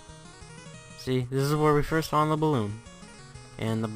See, this is where we first found the balloon. And the